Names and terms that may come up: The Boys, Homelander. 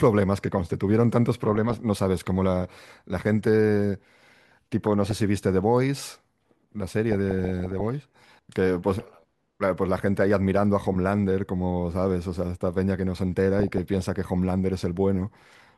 problemas, que conste, tuvieron tantos problemas, no sabes, como la, la gente, tipo, no sé si viste The Boys, la serie de The Boys, que pues, la- pues la gente ahí admirando a Homelander, como, ¿sabes? O sea, esta peña que no se entera y que piensa que Homelander es el bueno